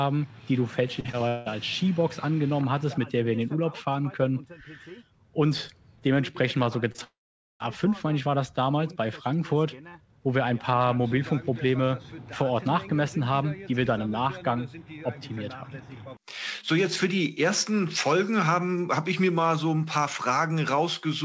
haben, die du fälschlicherweise als Skibox angenommen hattest, mit der wir in den Urlaub fahren können. Und dementsprechend mal so gezeigt, A5, meine ich, war das damals bei Frankfurt, wo wir ein paar Mobilfunkprobleme vor Ort nachgemessen haben, die wir dann im Nachgang optimiert haben. So, jetzt für die ersten Folgen haben hab ich mir mal so ein paar Fragen rausgesucht,